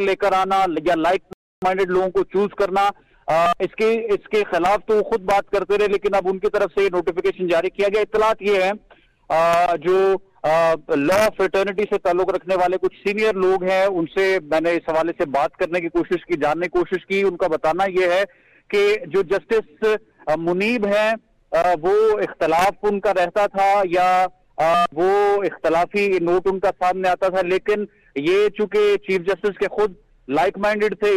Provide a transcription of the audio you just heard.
لے کر آنا یا لائک مائنڈڈ لوگوں کو چوز کرنا اس کے اس کے خلاف تو خود بات کرتے رہے لیکن اب ان کی طرف سے یہ نوٹیفیکیشن جاری کیا گیا اطلاعات یہ ہے جو لا آف سے تعلق رکھنے والے کچھ سینئر لوگ ہیں ان سے میں نے اس حوالے سے بات کرنے کی کوشش کی جاننے کی کوشش کی ان کا بتانا یہ ہے کہ جو جسٹس منیب ہیں وہ اختلاف ان کا رہتا تھا یا وہ اختلافی نوٹ ان کا سامنے آتا تھا لیکن یہ چونکہ چیف جسٹس کے خود لائک مائنڈڈ تھے